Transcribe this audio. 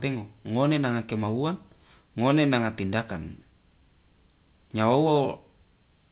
womatengo ngone nanga kemauan ngone nanga tindakan nyawa uwa wo